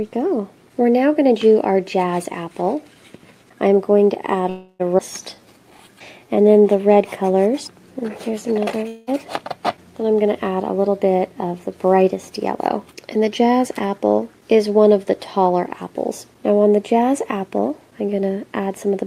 go. We're now going to do our jazz apple. I'm going to add rust and then the red colors. And here's another red. Then I'm going to add a little bit of the brightest yellow. And the jazz apple is one of the taller apples. Now on the jazz apple, I'm going to add some of the